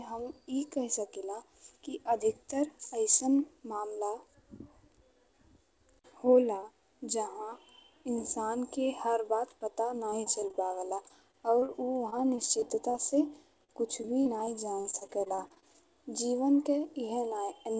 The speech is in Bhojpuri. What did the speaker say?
हम ए कही सकिला कि अधिकतर अइसन मामला होला जहा इंसान के हर बात पता नहीं चल पावेला और उ ओहा निश्चितता से कुछ भी नहीं जान सकेला। जीवन के इहे